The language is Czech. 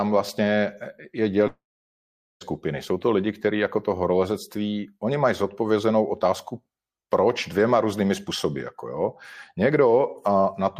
vlastně je dělíš skupiny. Jsou to lidi, kteří jako to horolezectví, oni mají zodpovězenou otázku, proč dvěma různými způsoby. Jako jo. Někdo a, na tu